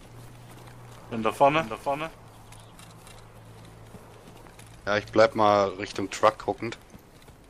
Bin da vorne. Ja, ich bleib mal Richtung Truck guckend.